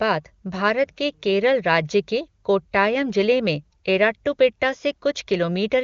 भारत के केरल राज्य के कोट्टायम जिले में एराट्टुपेट्टा से कुछ किलोमीटर